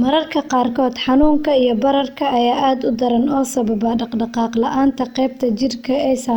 Mararka qaarkood, xanuunka iyo bararka ayaa aad u daran oo sababa dhaqdhaqaaq la'aan qaybta jidhka ee ay